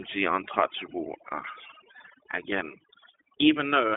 Untouchable. Uh, again, even though